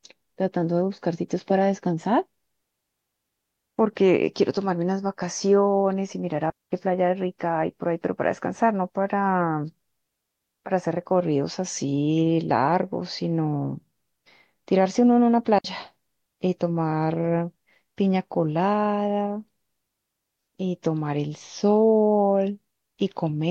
tratando de buscar sitios para descansar porque quiero tomarme unas vacaciones y mirar a qué playa rica hay por ahí, pero para descansar, no para, para hacer recorridos así largos, sino tirarse uno en una playa y tomar piña colada y tomar el sol y